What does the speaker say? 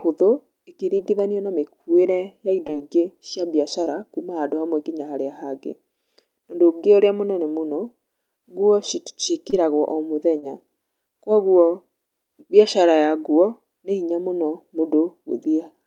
mĩhũthũ, ĩkĩringithanio na mĩkuĩre ya indo ingĩ cia mbiacara, kuma handũ hamwe nginya harĩa hangĩ. Ũndũ ũngĩ ũrĩa mũnene mũno, nguo ciĩkĩragwo omũthenya, kwoguo mbiacara ya nguo, nĩ hinya mũno mũndũ gũthiĩ